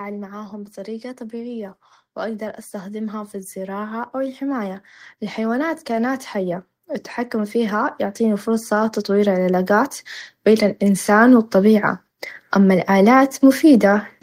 معاهم بطريقه طبيعيه و أيضا أستخدمها في الزراعه أو الحمايه الحيوانات كائنات حيه التحكم فيها يعطيني فرصه تطوير العلاقات بين الإنسان و الطبيعه أما الآلات مفيده